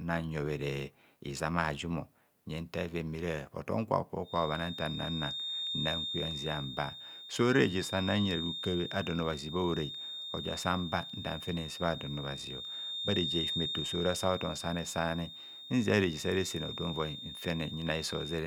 nnayobhere izam ajumo nye ntar bheven be bhera, hotom kwa hokubho kwa hobhana ntar nna nnọ nnan kwe nzia ba sora reje sananyina rukabhe adon obhazi bha horai oja san ba ndan fene nse bha don obhazio bhare je a'hi fume to sora sa hotom kwani kwani nzia reje sa resene nvoi nfene nyina hiso hozere